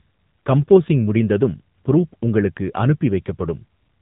Composing முடிந்ததும் proof உங்களுக்கு அனுப்பி வைக்கப்படும்.